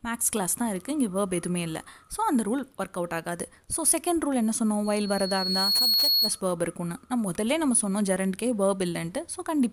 maths class தான் இருக்குது இங்கே வேர்ப் எதுவுமே இல்லை ஸோ அந்த ரூல் ஒர்க் அவுட் ஆகாது ஸோ செகண்ட் ரூல் என்ன சொன்னோம் வயல் வரதா இருந்தால் சப்ஜெக்ட் ப்ளஸ் வேர்ப் இருக்கும்னு நம்ம முதல்ல நம்ம சொன்னோம் ஜெரண்ட்கே வேர்ப் இல்லைன்ட்டு ஸோ கண்டிப்பாக